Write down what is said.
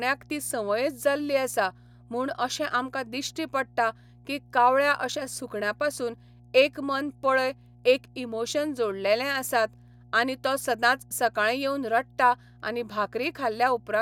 ती संवयच जाल्ली आसा म्हूण अशें आमकां दिश्टी पडटा की कावळ्या अश्या सुकण्यां पासुन एक मन पळय एक इमोशन जोडलेले आसात आनी तो सदांच सकाळीं येवन रडटा आनी भाकरी खाल्ल्या उपरांतूच